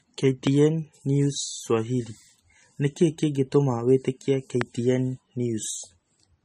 KTN News Swahili: Niki kingituma witikie KTN News